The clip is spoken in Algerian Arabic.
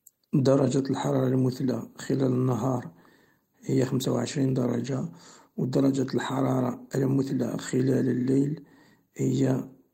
دراجة الحرارة المثلى خلال النهار هي خمسة وعشرين درجة ودرجة الحرارة المثلى خلال الليل هي